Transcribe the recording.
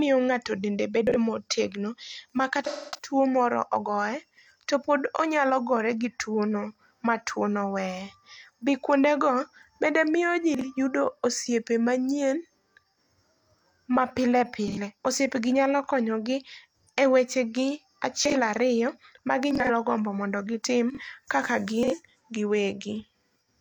Omio ng'ato dende bedo motegno, makata ka two moro ogoe, to pod onyalo gore gi twono ma two no weye. Dhi kuondego bende mio jii yudo osiepe manyien mapile pile. Osiepe gi nyalo konyogi e wechegi achiel ario ma ginyalo gombo mondo gitim kaka gingiwegi.